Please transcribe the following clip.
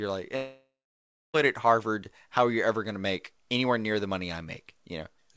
you're like, at Harvard, how are you ever going to make anywhere near the money I make? You know?